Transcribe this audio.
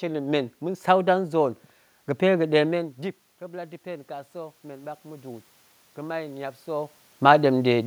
specially men ma̱n southan zone, ga̱pe ga̱ɗe men dip muop ɗe la dipent ka sa̱ men ɓak mudu'ut, ga̱mai niap sa̱ ma ɗemga̱de